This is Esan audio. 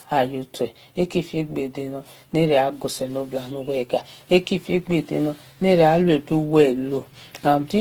tegha luebuwelu rude